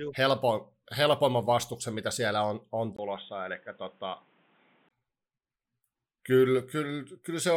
juu. Helpo, helpoimman vastuksen, mitä siellä on, on tulossa, eli tota, Kyllä, kyllä, kyllä se